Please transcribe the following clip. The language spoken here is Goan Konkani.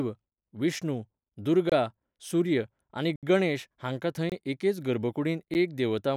विष्णू, दुर्गा, सूर्य आनी गणेश हांकां थंय एकेच गर्भकुडींत एक देवता